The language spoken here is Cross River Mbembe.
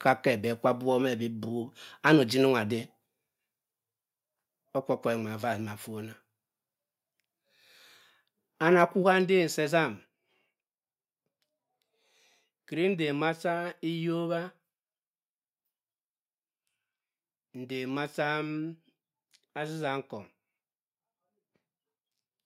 kakk'-e bhe akwa abuwome bi bob ami ojinong ade okwokwohi nwuma m-e ka ava asima aphonaa'. ama akwu ka nden sa ezam keri nden macha iyobba, nden machaa' azizankong